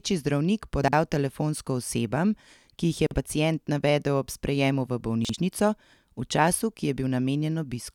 zdravnik podal telefonsko osebam, ki jih je pacient navedel ob sprejemu v bolnišnico, v času, ki je bil namenjen obiskom.